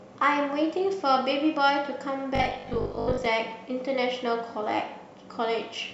I am waiting for Babyboy to come back to OSAC International College